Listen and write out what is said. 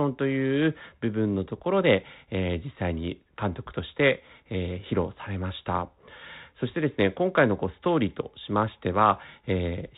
ョンという部分のところで、えー、実際に監督として、えー、披露されました。そしてですね、今回のこうストーリーとしましては、えー、